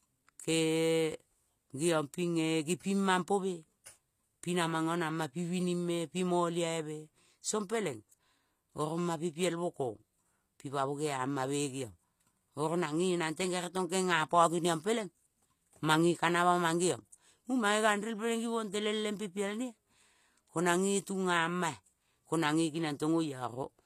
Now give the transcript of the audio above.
Tee giong ping gempima mpo mee pi na mongo nama pibiningme, pimolioime song peleng kongma peleng pielmo kong. Pi pamo geama me geiong. Oronange nangleng tong kenia mpo teng keniong peleng mange ka nama mangeiong. Ituo mange gangniel koing mange mangibong telenglempe piel nea ko nange tungamatu, ko nage keniong tong oya oro